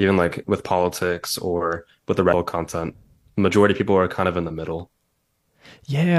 Even like with politics or with the red pill content, the majority of people are kind of in the middle. Yeah,